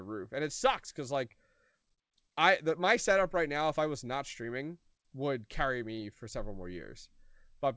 roof, and it sucks because like I the, my setup right now, if I was not streaming, would carry me for several more years. But